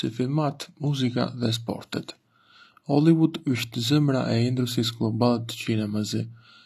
si filmat, muzika dhe sportet. Hollywood është zemra e industrisë globale të kinemasë,